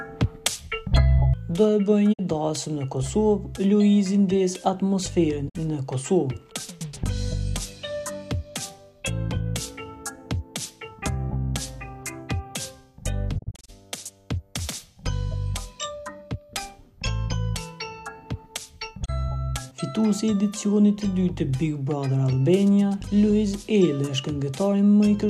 do e bëj një dasë në Kosovë, Luizin ndes atmosferën në Kosovë. Fitusi edicionit të dytë të Big Brother Albania, Luiz Ele është këngëtari më i